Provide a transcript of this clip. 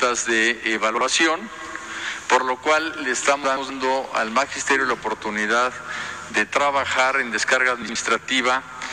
de evaluación, por lo cual le estamos dando al magisterio la oportunidad de trabajar en descarga administrativa